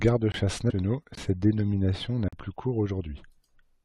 garde-chasses nationaux, cette dénomination n'a plus cours aujourd'hui.